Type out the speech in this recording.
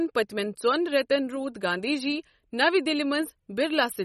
پتِمین ژو٘ن ریتن روٗد گاندھی جی نوِ دِلہِ منٛز بِرلا